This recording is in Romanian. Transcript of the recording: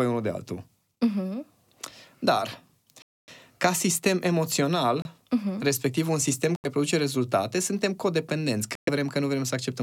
unul de altul. Uh-huh. Dar, ca sistem emoțional, uh-huh. respectiv un sistem care produce rezultate, suntem codependenți, că vrem, că nu vrem să acceptăm